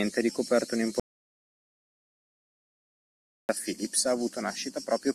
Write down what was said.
ha ricoperto un importante la Philips ha avuto nascita proprio